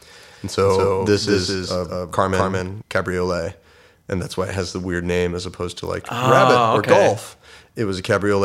and so this is a uh, Carmen Cabriolet. And that's why it has the weird name as opposed to like oh, rabbit or okay. golf it was a cabriolet.